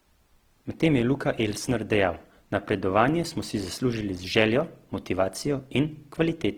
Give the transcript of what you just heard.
Medtem je Luka Elsner dejal: "Napredovanje smo si zaslužili z željo, motivacijo in kvaliteto.